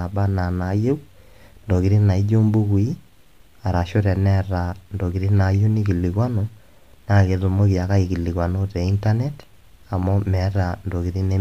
naba enaa naayieu, ntokiting naijo bukui, arashu teneeta ntokiting naayieu nikilikwanu, naa ketumoki ake aikilikwanu te Internet, amu meeta ntokiting